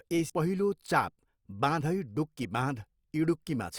पहिलो चाप बाँधइडुक्की बाँध, इडुक्कीमा